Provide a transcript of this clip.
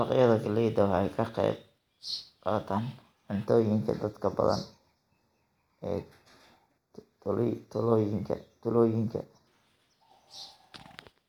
Dalagyada galleyda waxay ka qaybqaataan cuntooyinka dadka badan ee tuulooyinka.